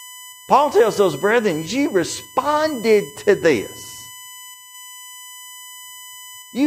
Paul tells those brethren, you responded to this. You